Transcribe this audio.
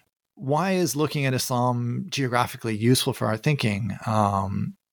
why is looking at Islam geographically useful for our thinking? Um,